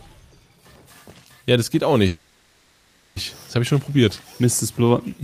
Ja, das geht auch nicht. Das habe ich schon probiert. Mist, das Blower.